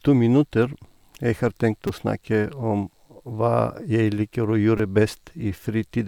to minutter, jeg har tenkt å snakke om hva jeg liker å gjøre best i fritiden